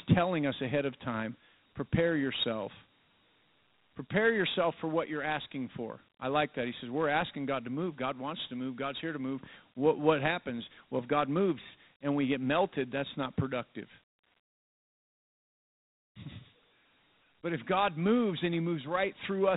telling us ahead of time prepare yourself. Prepare yourself for what you're asking for. I like that. He says, We're asking God to move. God wants to move. God's here to move. What, what happens? Well, if God moves and we get melted, that's not productive. but if God moves and He moves right through us